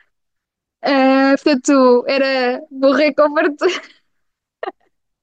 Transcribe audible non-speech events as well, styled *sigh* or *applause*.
Eh, portanto, era borrei com fartura *laughs*